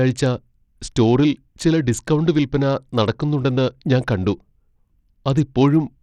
വെള്ളിയാഴ്ച സ്റ്റോറിൽ ചില ഡിസ്കൗണ്ട് വിൽപ്പന നടക്കുന്നുണ്ടെന്ന് ഞാൻ കണ്ടു. അതിപ്പോഴും